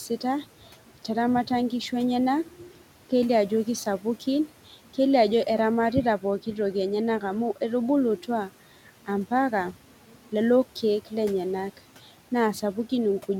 esita etaramata inkishu enyenak kelio ajo kisapukin kelio ajo eramatita pokitoki enyenak amu etubulutua ampaka lelo keek lenyenak naa sapukin inkujit